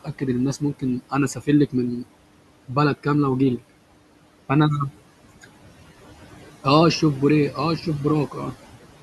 متاكد ان الناس ممكن انا اسافر لك من بلد كامله واجي لك فانا اه شوف بوريه اه شوف براك اه